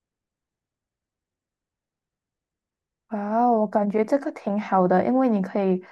哇哦，我感觉这个挺好的，因为你可以